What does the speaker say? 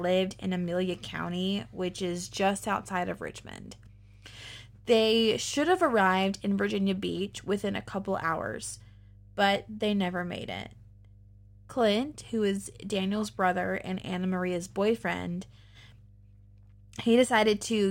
lived in Amelia County, which is just outside of Richmond. They should have arrived in Virginia Beach within a couple hours, but they never made it. Clint, who is Daniel's brother and Anna Maria's boyfriend, he decided to